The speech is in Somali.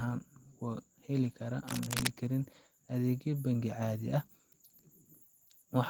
ahaan kuwa aan heli karin adeegyo bangi caadi ah. Waxaan